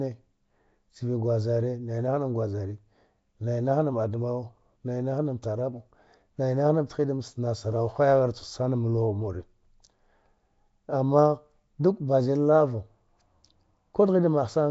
chivi gwazara nainah na ngwazare nainati nam admawa nainati nam taraba nainah na te thi dam cti nastrawa hway ghar chud sanam luwagh mure ama duk bazil la’a va kudghida magh